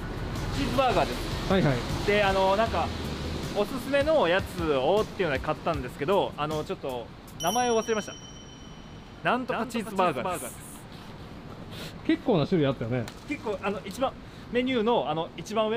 チーズバーガーですはいはいであのなんかおすすめのやつをっていうので買ったんですけどあのちょっと名前を忘れましたなんとかチーズバーガーです結構な種類あったよね結構あの一番メニューのあの一番上